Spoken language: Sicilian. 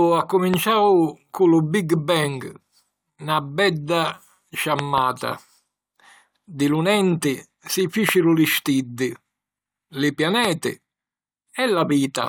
accuminciau cu lu Big Bang, na bedda ciammata. Di lu nenti si fìciru li stiddi, li pianeti e la vita,